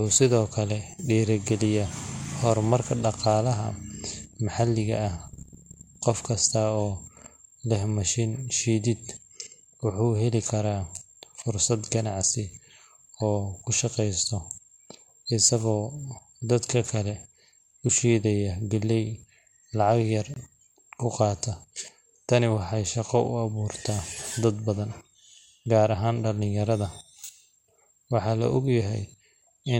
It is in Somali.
sidoo kale dhiirrigeliyaa horumarka dhaqaalaha maxalliga ah. Qof kasta oo leh mashiin shiidid wuxuu heli karaa fursad ganacsi oo uu ku shaqeysto, isagoo dadka kale u shiidaya galley lacag yar ku qaadaya. Tani waxay shaqo u abuurtaa dad badan, gaar ahaan dhalinyarada. Waxaa la og yahay in.